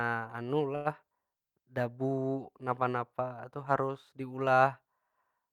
dabu, napa- napa tu diulah